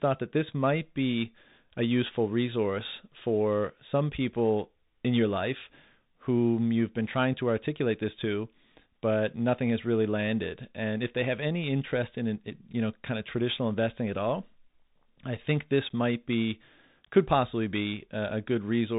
thought that this might be a useful resource for some people in your life whom you've been trying to articulate this to, but nothing has really landed. And if they have any interest in, you know, kind of traditional investing at all, I think this might be could possibly be a, good resource